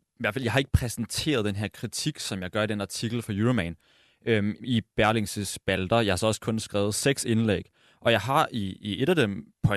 hvert fald, jeg har ikke præsenteret den her kritik, som jeg gør i den artikel for Euroman øhm, i Berlingses spalter. Jeg har så også kun skrevet seks indlæg, og jeg har i, i et af dem